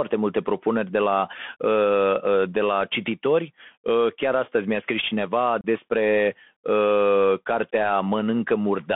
foarte multe propuneri de la, uh, uh, de la cititori. Uh, chiar astăzi mi-a scris cineva despre cartea Mănâncă murdar